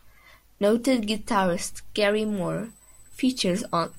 Noted guitarist Gary Moore features on